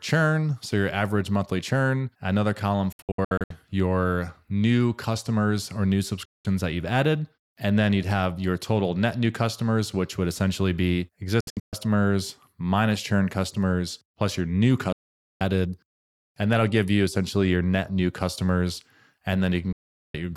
churn, so your average monthly churn, another column for your new customers or new subscriptions that you've added. And then you'd have your total net new customers, which would essentially be existing customers minus churn customers, plus your new customers added. And that'll give you essentially your net new customers. And then you can your